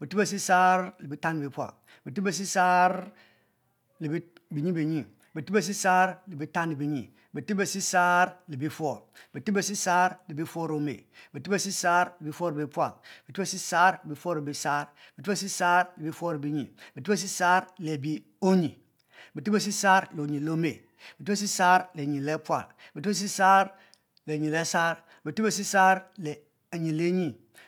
Befeb besisar le bitanyi bipual befeb besisar le bitanyi benyi benyi beteb besisar le bitany binyi beteb besisar le bifuor beteb besisar le bufuor ome befeb besisar le bifuor bipun beteb besisar le bifuor bisar befeb besisar le bifuor benyi befeb besisar le bi onyi beteb besisar le onyile ome beteb besisar le onyi le pual beteb besisar le ony le asar beteb besisar le onyi le enyi